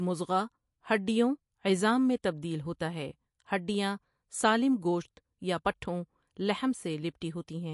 مضغہ ہڈیوں عظام میں تبدیل ہوتاہے ہڈیاں سالم گوشت یا پٹھوں لحم سے لپٹی ہوتی ہیں